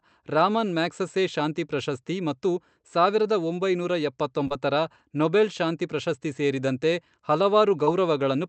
Raman Magsaysay ಶಾಂತಿ ಪ್ರಶಸ್ತಿ ಮತ್ತು ಸಾವಿರದ ಒಂಬೈನೂರ ಎಪ್ಪತ್ತೊಂಬತ್ತರ ನೊಬೆಲ್ ಶಾಂತಿ ಪ್ರಶಸ್ತಿ ಸೇರಿದಂತೆ ಹಲವಾರು ಗೌರವಗಳನ್ನು